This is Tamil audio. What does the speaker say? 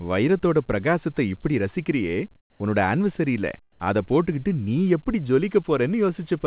வைரத்தோட பிரகாசத்தை இப்படி ரசிக்கிறியே, உன்னோட அனிவர்சரியில இதை போட்டுக்கிட்டு நீ எப்படி ஜொலிக்கப்போறனு யோசிச்சுப்பாரு.